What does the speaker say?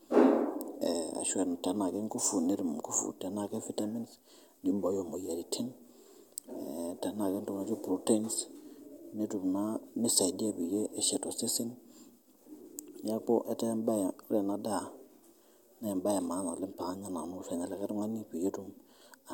ashu tenaa ake enguvu netum enguvu, tenaa ake vitamins neibooyo moyaritin, tenaa ake ntoki naji proteins netum naa neisaidia peye eshet osesen, neaku etaa ore ana daa naa embai emaana paanya nanu penya likai tungani peetum